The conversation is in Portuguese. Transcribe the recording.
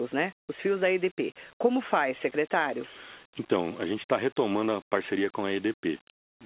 né? Os fios da EDP. Como faz, secretário? Então, a gente está retomando a parceria com a EDP.